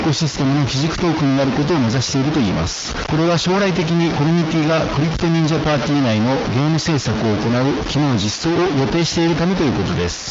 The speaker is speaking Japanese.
コシステムの基軸トークンになることを目指しているといいます。これは将来的にコミュニティがクリプト忍者パーティー内のゲーム制作を行う機能実装を予定しているためということです。